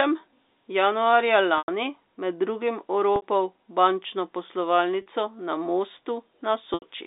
januarja lani med drugim oropal bančno poslovalnico na Mostu na Soči.